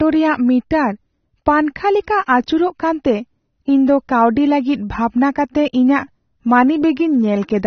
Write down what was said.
ᱨᱮᱭᱟᱜ ᱢᱤᱴᱟᱨ ᱯᱟᱝᱠᱷᱟ ᱞᱮᱠᱟ ᱟᱹᱪᱩᱨᱚᱜ ᱠᱟᱱᱛᱮ ᱤᱧᱫᱚ ᱠᱟᱹᱣᱰᱤ ᱞᱟᱹᱜᱤᱫ ᱵᱷᱟᱵᱽᱱᱟ ᱠᱟᱛᱮ ᱤᱧᱟᱹᱜ ᱢᱟᱱᱤᱵᱮᱹᱜ ᱤᱧ ᱧᱮᱞ ᱠᱮᱫᱟ